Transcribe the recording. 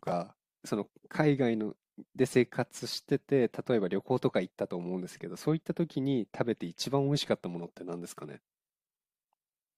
か、その海外ので生活してて、例えば旅行とか行ったと思うんですけど、そういった時に食べて一番美味しかったものって何ですかね。